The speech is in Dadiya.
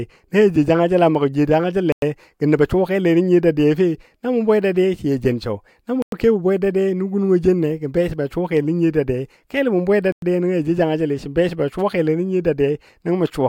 naja jou janga jəlle gɔ nəbɔ suwa kelle nən nyiya dadiyai fe na mʊ dadiya sə jaa joun so na mʊ. kebɔ bwe dadiyai nugɔ nuwo jenne gən be sə ban suwa kelo nə nyiyo dadiyei kelo mʊ bwedadiya nəngɔ ja jou jangajəl nəngɔ me suwa